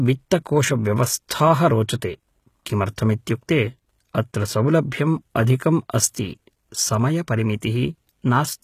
वित्तकोशव्यवस्थाः रोचते किमर्थमित्युक्ते अत्र सौलभ्यम् अधिकम् अस्ति समयपरिमितिः नास्ति